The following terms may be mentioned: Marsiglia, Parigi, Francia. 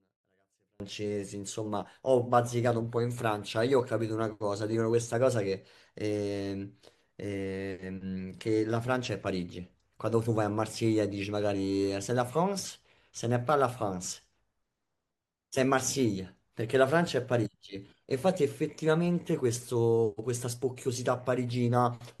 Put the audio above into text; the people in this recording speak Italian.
ragazze francesi, insomma, ho bazzicato un po' in Francia. Io ho capito una cosa, dicono questa cosa che, ehm, ehm, che la Francia è Parigi. Quando tu vai a Marsiglia e dici magari c'est la France, ce n'est pas la France, c'est Marsiglia, perché la Francia è Parigi. E infatti effettivamente questo- questa spocchiosità parigina